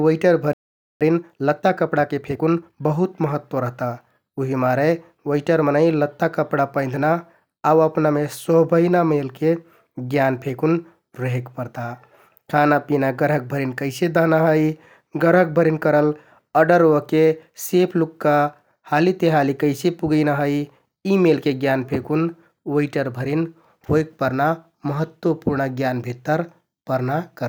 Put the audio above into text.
वेटरभरिन लत्ता कपडाके फेकुन बहुत महत्व रहता । उहिमारे वेटर मनैं लत्ता कपडा पैंध्‍ना आउ अपनामे सोहबैना मेलके ज्ञान फेकुन रेहेक परता । खानापिना ग्राहकभरिन कैसे दहना है । ग्राहकभरिन करल अर्डर ओहके सेफ लुक्का हालि ति हालि कैसे पुगैना है । यि मेलके ज्ञान फेकुन वेटरभरिन होइक परना महत्वपुर्ण ज्ञान भित्तर परना